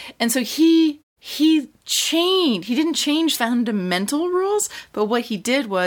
And so he he changed. He didn't change fundamental rules, but what he did was